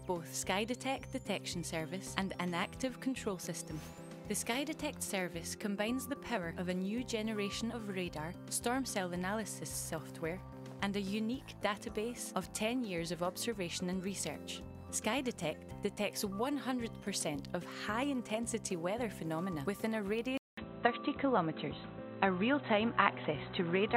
both SkyDetect detection service and an active control system. The SkyDetect service combines the power of a new generation of radar, storm cell analysis software, and a unique database of 10 years of observation and research. SkyDetect detects 100% of high intensity weather phenomena within a radius of 30 kilometres a real-time access to radar